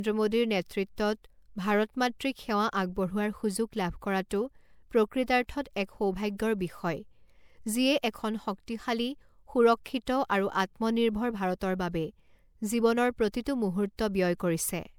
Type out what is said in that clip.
মোদীৰ নেতৃত্বত ভাৰত মাতৃক সেৱা আগবঢোৱাৰ সুযোগ লাভ কৰাটো প্ৰকৃতাৰ্থত এক সৌভাগ্যৰ বিষয়, যিয়ে এখন শক্তিশালী, সুৰক্ষিত আৰু আত্মনিৰ্ভৰ ভাৰতৰ বাবে জীৱনৰ প্ৰতিটো মুহূৰ্ত ব্যয় কৰিছে